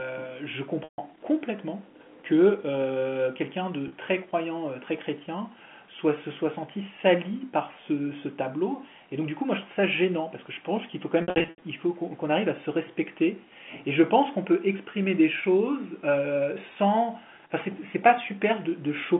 euh, je comprends complètement que euh, quelqu'un de très croyant, euh, très chrétien, soit, se soit senti sali par ce, ce tableau. Et donc, du coup, moi, je trouve ça gênant, parce que je pense qu'il faut quand même res- il faut qu'on qu'on arrive à se respecter. Et je pense qu'on peut exprimer des choses euh, sans. Enfin, c'est c'est pas super de, de